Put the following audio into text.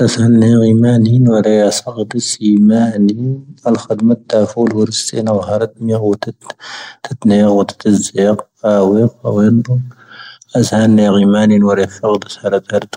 ⵙⴰⵏⵏⵉⴰ ⵡⵉⵎⴰⵏⵉⵏ ⵡⴰ ⵔⵉⵢⴰⵙ ⴰⵇⴷⵉⵙⵉ ⵎⴰ'ⴰⵏⵉⵏ. ⴰⵍ-ⴽⵀⴰⴷⵎⴰⴷⴰ ⴼⵓⵍⵀⵓⵔ ⵙⴰⵏⵏⵉⴰ ⵡⴰ ⵀⴰⵔⴰⴷ ⵎⴻⵀⵓⵜⵉⵜ ⵏⵉⴰ ⵡⴰ ⵜⴰⴷⵣⵉⴰ. ⴰⵣⵀⴰⵏⵏⵉⴰ ⵡⵉⵎⴰⵏⵉⵏ ⵡⴰ ⵔⵉⴼⴰⵇⴷⵓⵙ ⵀⴰⵔⴰⴷ ⴰⵔⴰⴷ